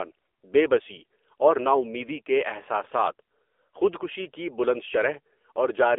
بے بسی اور ناامیدی کے احساسات، خودکشی کی بلند شرح، اور